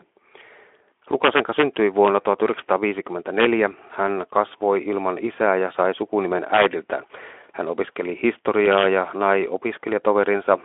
Lukasenka syntyi vuonna 1954. Hän kasvoi ilman isää ja sai sukunimen äidiltään. Hän opiskeli historiaa ja nai opiskelijatoverinsa